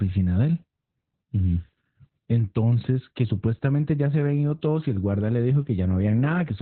oficina de él. Entonces, que supuestamente ya se habían ido todos y el guarda le dijo que ya no había nada, que